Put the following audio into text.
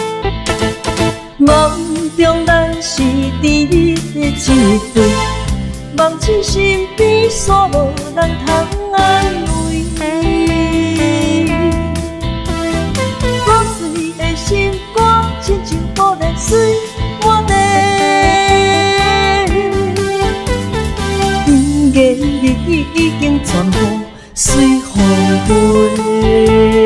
中咱是甜蜜的一对，望子身边煞无人通安慰。破碎的心肝，亲像无泪水满地。姻缘日已经全部随风飞。